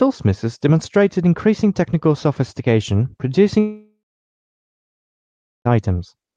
smiths demonstrated increasing technical sophistication, producing items.